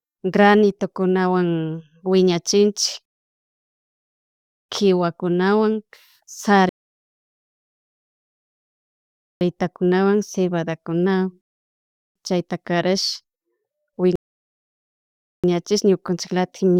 granitokunawan wiñachinchik kiwakunawan, saritakunawan, cebadakuna, chayta karash wiñachishni ñukunchik latik